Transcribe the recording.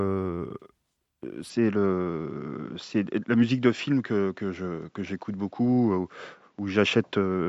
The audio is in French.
euh, c'est le la musique de film que, je que j'écoute beaucoup où, j'achète euh,